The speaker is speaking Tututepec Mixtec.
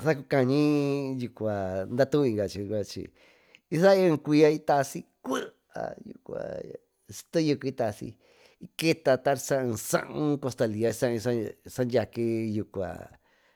xakañii, inyikua ndatui naxhiká ixai kuia itaxí kua'aya kuaya extayuu kitaxí ketar xa'a xa xa'an yiar xain yaykeyu kuán